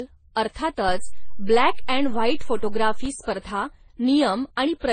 अर्थातच black and white photography स्पर्धा नियम आणि